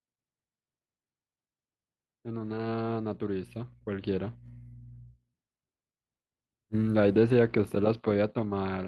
en una naturista cualquiera. Mm, Ahí decía que usted las podía tomar